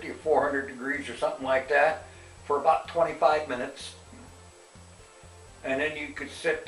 or 400 degrees or something like that for about 25 minutes. And then you could sit